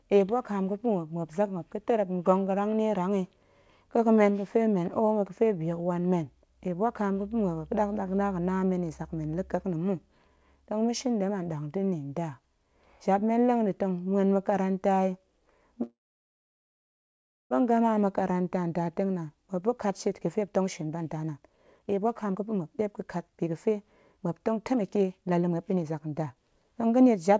Eep wakaam ga̱pa̱ muop, muop zak muop ga̱terrep ngong rang nierang yi, ƙek men ga̱fe men ho bi hok wan men, eep wakaam ga̱ pa̱ muop, muop ɗa ga̱ɗa na men yi zak men la̱ƙek nna̱ mu, tong ma̱shin ɗem anɗang ta̱ ni nda, jap men nleng ɗi tong muen makaranta yi, muop tong gama makaranta ndatengnaan muop buk kat shit ga̱tong shin ba nda, eep wakaam ga̱pa̱ muop, ɗe muop ga̱kat bi ga̱fe muop tong temeke la lu muop yi zak, nda tong ga̱niet jap